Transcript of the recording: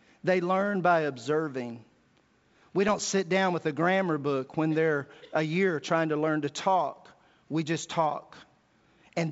they learn by observing. We don't sit down with a grammar book when they're a year trying to learn to talk. We just talk. And